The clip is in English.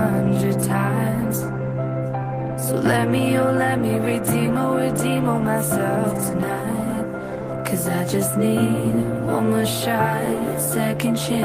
hundred times. So let me, oh, let me redeem, oh, redeem, oh, myself tonight. Cause I just need one more shot, second